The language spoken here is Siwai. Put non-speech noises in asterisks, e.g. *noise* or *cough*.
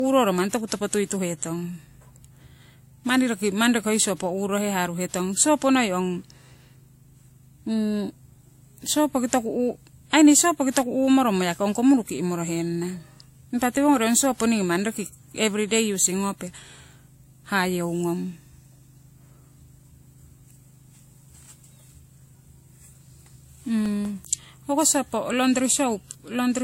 uuroro aii manni toku topo tuituhetong, manni roki, manni roki hoi sopoki uuroro haruhetong. Sopo noi ong *hesitation* sopoki toku uu aii nii sopoki toku uumoromo manni ong ko munu ki'morohenana. Impa tiwongori ong sopo ningii manni roki every day using ngope hayeungong. *hesitation* hoko sopo laundry soap, laundry